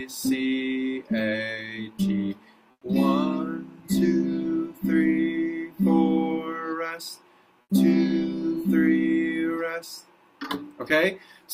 C A G. One, two, three, four, rest. Two, three, rest. Okay, so